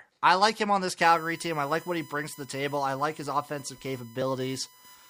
I like him on this Calgary team. I like what he brings to the table. I like his offensive capabilities